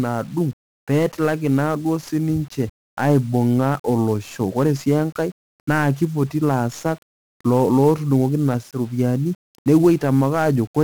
nadung petilaki naduo sininche aibung'a olosho ore sii enkae naa kipoti ilaasak lotudung'oki inas iropiyiani nekuo aitamak ajo kore